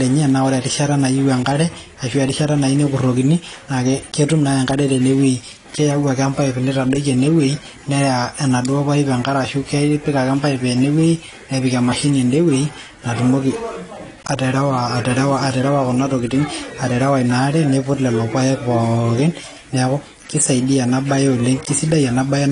lenye ore erishata niyieu enkare ashu erishata nayieu nekurokini naa ketum ake enkare tenewueji keyawu ake ee pipe nitadoki enewueji neya enaduo pipe enkare ashu kepik ake enaduo pipe nepik emashini edewueji natumoki aterewa enaa are input lelo paek pookin neeku kisidai ena mbae